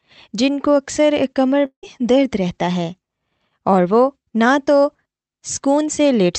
جن کو اکثر کمر درد رہتا ہے اور وہ نہ تو سکون سے لیٹ